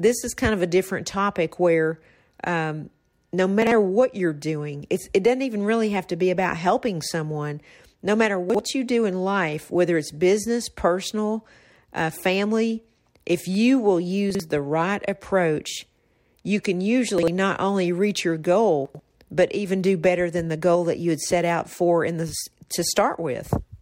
this is kind of a different topic where um, no matter what you're doing, it doesn't even really have to be about helping someone. No matter what you do in life, whether it's business, personal, uh, family, if you will use the right approach, you can usually not only reach your goal, but even do better than the goal that you had set out for in the, to start with.